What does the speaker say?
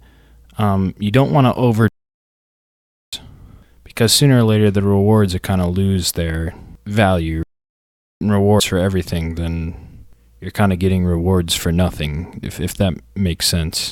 um, you don't want to overdo because sooner or later the rewards are kind of lose their value, getting rewards for everything, then you're kind of getting rewards for nothing, if, if that makes sense.